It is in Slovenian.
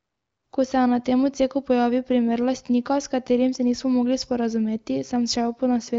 Ko se je na tem odseku pojavil primer lastnika, s katerim se nismo mogli sporazumeti, sem šel po nasvet